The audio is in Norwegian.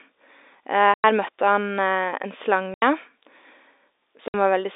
Her møtte han en slange som var veldig